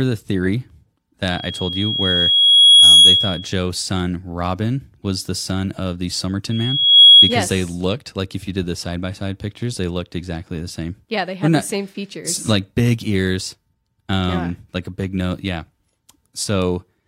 the theory that I told you where um, they thought Jo's son Robin was the son of the Somerton man because yes. they looked like if you did the side by side pictures, they looked exactly the same. Yeah, they had not, the same features, like big ears, um, yeah. like a big nose. Yeah. So,